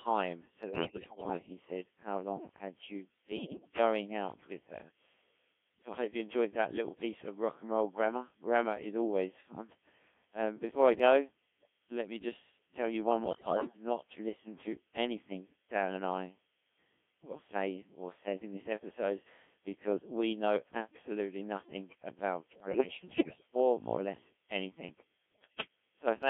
time. So that is why he said, How long had you been going out with her? So I hope you enjoyed that little piece of rock and roll grammar. Grammar is always fun. Um, before I go, let me just tell you one more time not to listen to anything Dan and I well, say or said in this episode because we know absolutely nothing about relationships or more or less anything. So,